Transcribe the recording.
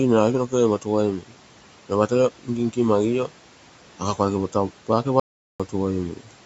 aike nokege on otugoimui. Lopa toi nkinkimo agio, aga! Ako aike pake paigue otugoimui